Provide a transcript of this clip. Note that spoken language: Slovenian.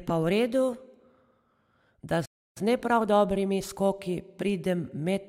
pa v redu, da z ne prav dobrimi skoki pridem med